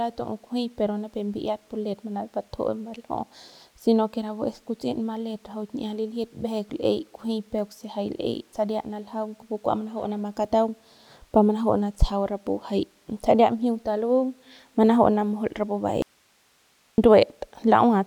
latu'u kunji pero nipep mbi'iat mbatuju mbalju si no que rapu es kutsiñ ma let rajuik n'iat lilijit mbeje l'ey kunji peuk se jay l'ey saria naljaung kupu kua manaju'u manama kataung pa manaju natsajau rapu jay saria mjiung talung manaju'u manamujul rapu ba'ey nduet la'ua